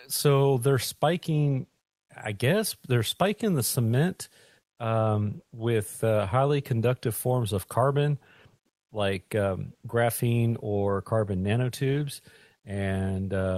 so they're spiking. I guess they're spiking the cement um, with uh, highly conductive forms of carbon, like um, graphene or carbon nanotubes, and